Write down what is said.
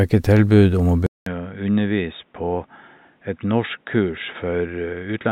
fikk jeg tilbud om å begynne å undervise på et norskkurs for